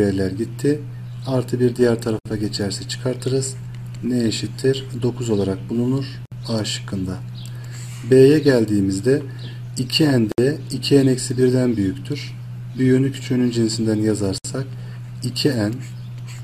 gitti. Artı 1 diğer tarafa geçerse çıkartırız. n eşittir 9 olarak bulunur A şıkkında. B'ye geldiğimizde 2n de 2n-1'den büyüktür. Büyüğünü küçüğünün cinsinden yazarsak 2n